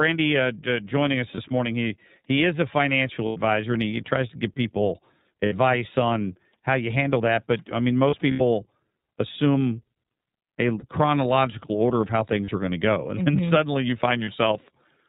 Randy uh, d- joining us this morning. He he is a financial advisor, and he tries to give people advice on how you handle that. But I mean, most people assume a chronological order of how things are going to go, and then mm-hmm. suddenly you find yourself